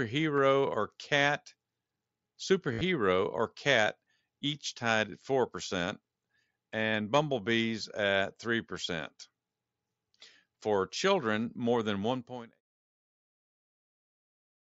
superhero or cat, superhero or cat, each tied at 4%, and bumblebees at 3%. For children, more than 1.8 million children plan to dress up